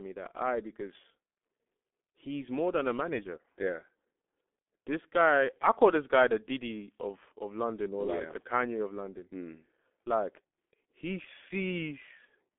me that eye because he's more than a manager. Yeah. This guy, I call this guy the Diddy of of London or yeah. like the Kanye of London. Mm. Like he sees